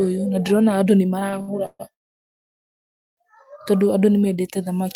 ũyũ, na ndĩrona andũ nĩmaragũra, tondũ andũ nĩmendete thamaki,